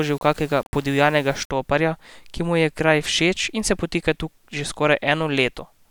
kakega podivjanega štoparja, ki mu je kraj všeč in se potika tu že skoraj eno leto.